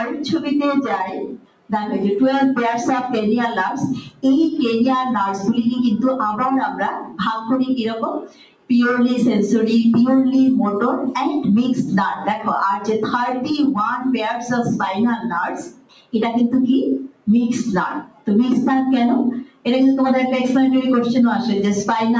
পরের ছবিতে যাই ডায়াবেটি twelve pairs of cranial nerves এই কেরিয়ার নার্সগুলিকে কিন্তু আবার আমরা ভাগ করি কীরকম purely sensory purely motor and mixed nerve দেখো আর যে thirty one pairs of spinal nerves এটা কিন্তু কি মিক্সড নার্ভ তো মিক্সড নার্ভ কেন এটা কিন্তু তোমাদের একটা এক্সপ্লেনেটরি কোশ্চেনও আসে যে স্পাইনাল